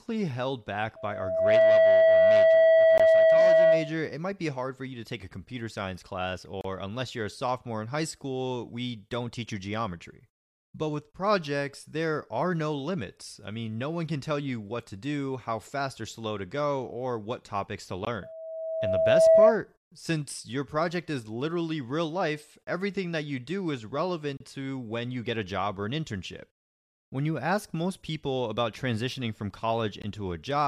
held back by our grade level or major. If you're a psychology major, it might be hard for you to take a computer science class, or unless you're a sophomore in high school, we don't teach you geometry. But with projects, there are no limits. I mean, no one can tell you what to do, how fast or slow to go, or what topics to learn. And the best part? Since your project is literally real life, everything that you do is relevant to when you get a job or an internship. When you ask most people about transitioning from college into a job,